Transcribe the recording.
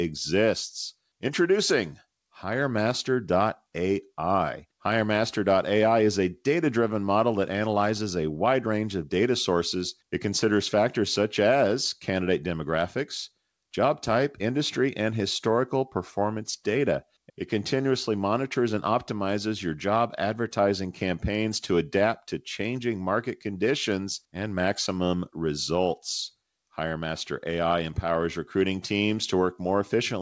exists. Introducing HireMaster.ai. HireMaster.ai is a data driven model that analyzes a wide range of data sources. It considers factors such as candidate demographics, job type, industry, and historical performance data. It continuously monitors and optimizes your job advertising campaigns to adapt to changing market conditions and maximum results. HireMaster AI empowers recruiting teams to work more efficiently